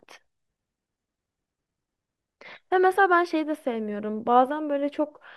Ve mesela ben şeyi de sevmiyorum. Bazen böyle çok